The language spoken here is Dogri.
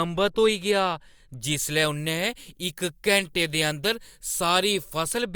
चंभत होई गेआ जिसलै उʼन्नै इक घैंटे दे अंदर सारी फसल